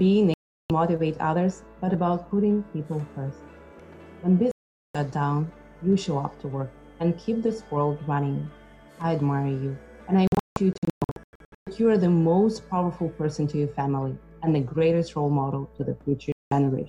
being motivate others, but about putting people first. When business shut down, you show up to work and keep this world running. I admire you, and I want you to know that you are the most powerful person to your family and the greatest role model to the future generation.